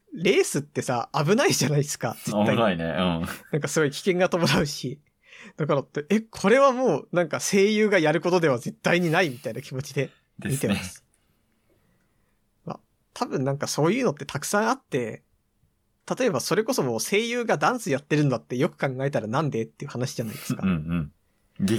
レースってさ、危ないじゃないですか、絶対。危ないね、うん。なんかすごい危険が伴うし。だからって、え、これはもうなんか声優がやることでは絶対にないみたいな気持ちで見てます。多分なんかそういうのってたくさんあって、例えばそれこそもう声優がダンスやってるんだってよく考えたらなんでっていう話じゃないですか。うんうん。劇